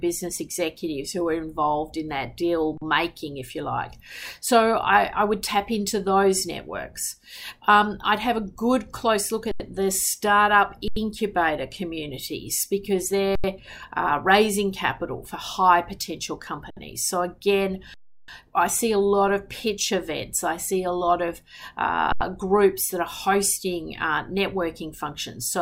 business executives who are involved in that deal making, if you like. So I, I would tap into those networks. Um, I'd have a good close look at the startup incubator communities because they're uh, raising capital for high potential companies. So again, I see a lot of pitch events. I see a lot of uh, groups that are hosting uh, networking functions. So,